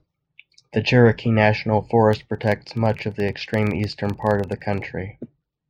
The Cherokee National Forest protects much of the extreme eastern part of the county.